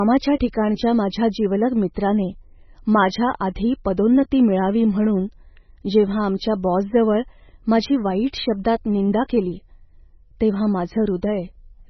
कामाच्या ठिकाणच्या माझ्या जिवलग मित्राने माझ्याआधी पदोन्नती मिळावी म्हणून जेव्हा आमच्या बॉसजवळ माझी वाईट शब्दात निंदा केली तेव्हा माझं हृदय